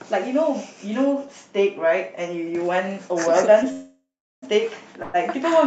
like you know you know steak right and you want a well done steak like people want